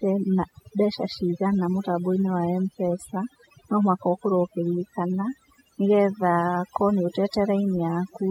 mbeca cigana mũtambo-inĩ wa Mpesa, no mũhaka ũkorwo ũkĩririkana, nĩgetha akorwo nĩ ũtete raini yaku